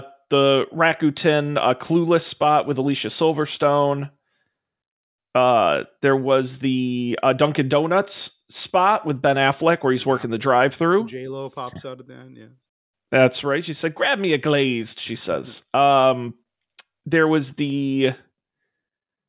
the Rakuten uh, Clueless spot with Alicia Silverstone. Uh, there was the uh, Dunkin' Donuts spot with Ben Affleck where he's working the drive-through. J Lo pops out at the end. Yeah. That's right. She said, "Grab me a glazed." She says, um, "There was the